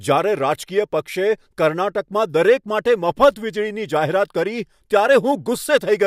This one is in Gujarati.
જ્યારે રાજકીય પક્ષે કર્ણાટકમાં દરેક માટે મફત વીજળીની જાહેરાત કરી, ત્યારે હું ગુસ્સે થઈ